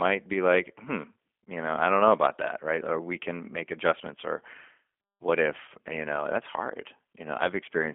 might be like, hmm, you know, I don't know about that, right? Or we can make adjustments, or what if, you know, that's hard. You know, I've experienced